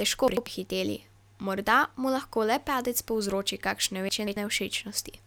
težko prehiteli, morda mu lahko le padec povzroči kakšne večje nevšečnosti.